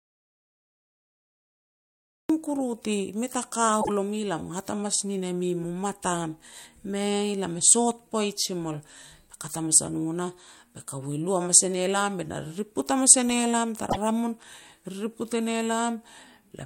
kuru ti mei taka lom, lam i hat hama nin e mi mat am", "mei lam e sot poaj i mul." Be kat hamas a no nah, be kaua lu hamas e ne lam, be na ririput hamas e ne lam, tara ramun ririput e ne lam. Be lam